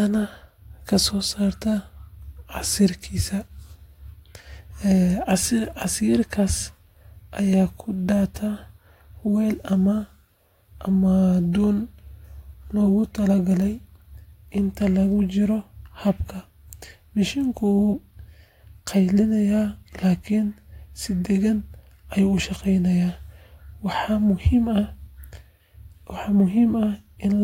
ka soo saara casiirkiisa. Casiirkaas ayaa ku daata weel ama dhuun loogu tala galay. Inta lagu jiro habka, mishiinku wuu qayliyaa, laakiin si degan ayuu u shaqeeyaa. Waxaa muhiim ah in